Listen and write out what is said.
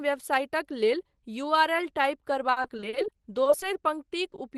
वेबसाइटक लेल URL. Type करबाक लेल दोसरि पंक्तिक